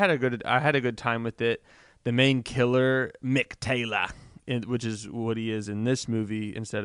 had a good I had a good time with it. The main killer, Mick Taylor, in, which is what he is in this movie instead